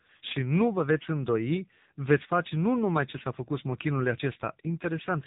și nu vă veți îndoi, veți face nu numai ce s-a făcut smochinului acesta, interesant